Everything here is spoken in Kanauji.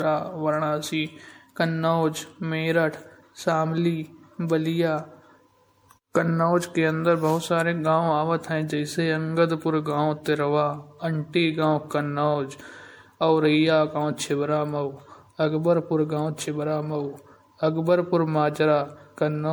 वाराणसी, कन्नौज, मेरठ, शामली, बलिया। कन्नौज के अंदर बहुत सारे गाँव आवत हैं। जैसे अंगदपुर गाँव तिरवा आंटी गाँव कन्नौज, औरैया गाँव, छिबरामऊ, अकबरपुर गाँव, छिबरामऊ, अकबरपुर, मजरा,